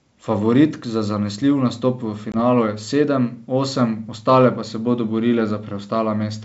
Favoritk za zanesljiv nastop v finalu je sedem, osem, ostale pa se bodo borile za preostala mesta.